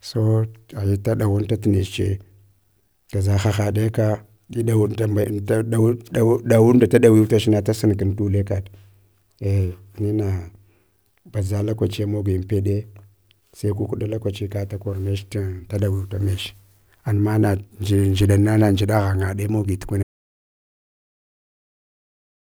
So aghai da dawanta tuneche gaʒa hahaɗe dawi dawunda da ɗawituchna ɗasun kun tule kaɗi ꞌa’ nina baza lokaciye mogini peɗe sai kukɗa lokaa ƙada kormech da ɗawuta mech. Ana dʒiɗana dʒiɗa ghangaɗe mogi tukuna